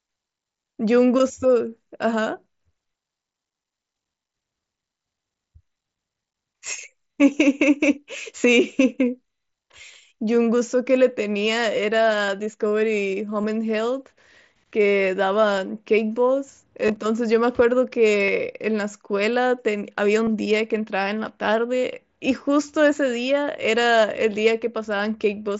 Yo un gusto. Ajá. Sí, yo un gusto que le tenía era Discovery Home and Health, que daban cake boss. Entonces yo me acuerdo que en la escuela ten- había un día que entraba en la tarde y justo ese día era el día que pasaban cake boss